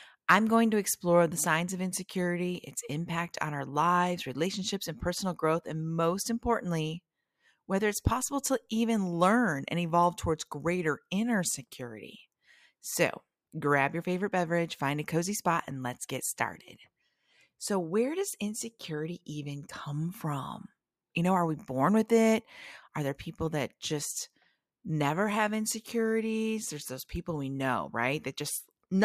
I'm going to explore the signs of insecurity, its impact on our lives, relationships, and personal growth, and most importantly, whether it's possible to even learn and evolve towards greater inner security. So, grab your favorite beverage, find a cozy spot, and let's get started. So, where does insecurity even come from? You know, are we born with it? Are there people that just never have insecurities. There's those people we know, right? That just